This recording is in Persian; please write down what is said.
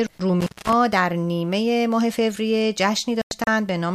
رومی ها در نیمه ماه فوریه جشنی داشتند به نام